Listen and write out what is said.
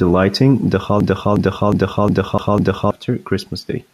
lighting, the holiday after Christmas Day.